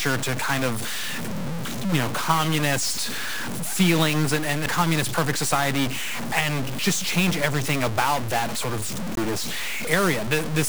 to kind of you know communist feelings and and communist perfect society and just change everything about that sort of Buddhist area. This